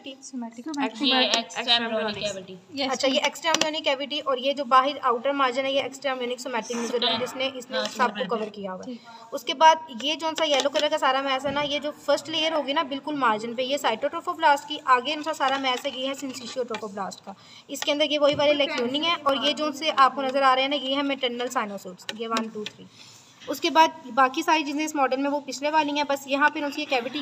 अच्छा ये extra म्योनिक cavity और ये जो बाहर आउटर मार्जिन है ये एक्स्ट्रा म्योनिक सोमैटिक म्यूजोटम जिसने इसने सबको कवर किया हुआ है उसके बाद ये जो सा येलो कलर का सारा मैस है ना ये जो फर्स्ट फर्स्ट लेयर होगी ना बिल्कुल मार्जिन पे ये साइटोट्रोफोब्लास्ट की आगे इनका सारा मैच है ये है सिंसिशियोट्रोफोब्लास्ट का इसके अंदर ये वही वाले लेक्यूनिंग है और ये जो उनसे आपको नज़र आ रहे हैं ना ये है मेटर्नल साइनोसोड्स ये वन टू थ्री उसके बाद बाकी सारी चीज़ें इस मॉडल में वो पिछले वाली हैं बस यहाँ पर उनकी कैविटी